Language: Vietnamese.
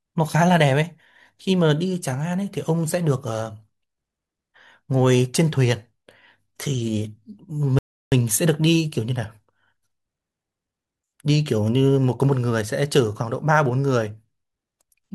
nó khá là đẹp ấy. Khi mà đi Tràng An ấy thì ông sẽ được ờ, ngồi trên thuyền thì mình sẽ được đi kiểu như là đi kiểu như một có một người sẽ chở khoảng độ 3 4 người